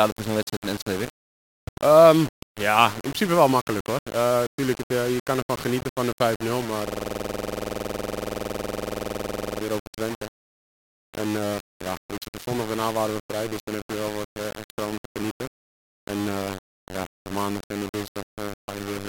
laden voor zo'n wedstrijd in Enschede weer? Ehm, ja, in principe wel makkelijk hoor. Natuurlijk, eh, eh, je kan ervan genieten van de 5-0, maar weer over Twente. En ja, weet je, de zondag daarna waren we vrij, dus dan heb je wel wat extra om te genieten. En ja, de maandag en de dinsdag ga je weer